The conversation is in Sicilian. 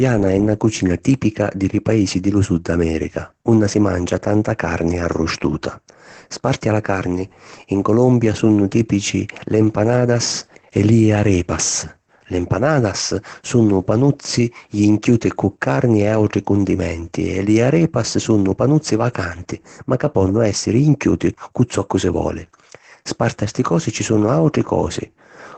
è na cucina tìpica di li paisi di lu Sud Amèrica, unni si mancia tanta carni arrustuta. Sparti a la carni, in Colombia sunnu tìpici l'Empanadas e li Arepas. L'Empanadas sunnu panuzzi jinchiuti cu carni e àutri cundimenti e li Arepas sunnu panuzzi vacanti, ma ca ponnu èssiri jinchiuti cu zoccu si voli. Sparti a sti cosi ci sunnu àutri cosi